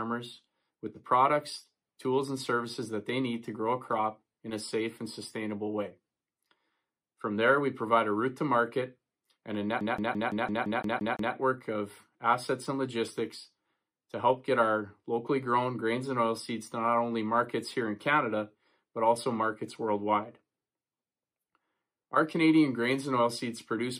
farmers with the products, tools, and services that they need to grow a crop in a safe and sustainable way. From there, we provide a route to market and a network of assets and logistics to help get our locally grown grains and oilseeds to not only markets here in Canada, but also markets worldwide. Our Canadian grains and oilseeds produced